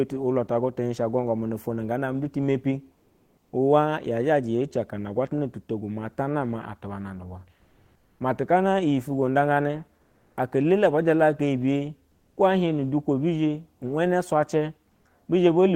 wulwatagwu te uhiejshe agwan gwama no ofwo na ngaa namɛ du ti mepi uwa yaa zhajr yee ci akana agwatana tu togwu maa ta nama atuba na nubwa. Matɛkana iyi ufwugwo nda ganɛ. Aka elele aba jalakaka iyi biye kwo ee hiej nu udukwo ebi zhe. I’ wenen swace, bizhe bo